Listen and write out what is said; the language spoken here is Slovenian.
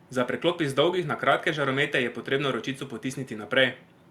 Za preklop iz dolgih na kratke žaromete je potrebno ročico potisniti naprej!